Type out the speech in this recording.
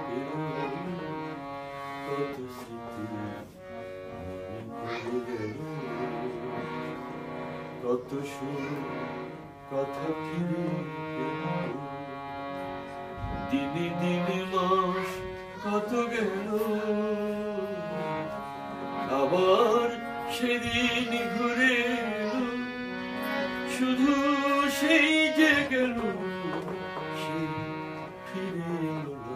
এল কত স্মৃতি মনে পড়ে গেল কত সুর কথা ফিরে এল দিনে দিনে মাস কত গেল আবার সেদিন ঘুরে শুধু সেই যে গেল